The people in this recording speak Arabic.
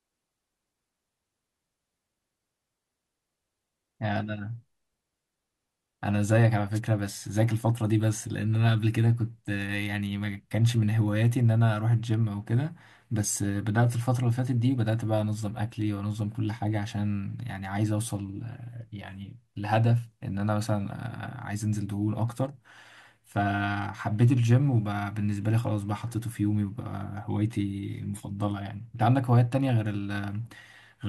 يعني انا زيك على فكره بس زيك الفتره دي بس لان انا قبل كده كنت آه، يعني ما كانش من هواياتي ان انا اروح الجيم او كده بس آه، بدات الفتره اللي فاتت دي بدات بقى انظم اكلي وانظم كل حاجه عشان يعني عايز اوصل آه، يعني لهدف ان انا مثلا آه، عايز انزل دهون اكتر فحبيت الجيم وبقى بالنسبه لي خلاص بقى حطيته في يومي وبقى هوايتي المفضله يعني انت عندك هوايات تانية غير ال- غير